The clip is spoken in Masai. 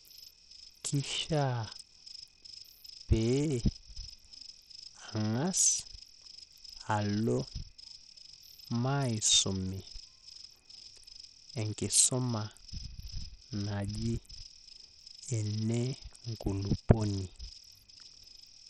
Kishaa pee ang'as alo maisumi enkisuma naji enenkulupuoni.